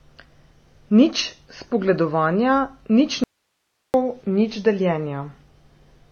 Nič spogledovanja, nič nič deljenja.